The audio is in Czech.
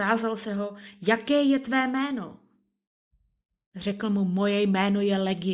tázal se ho, jaké je tvé jméno? Řekl mu, moje jméno je Legie,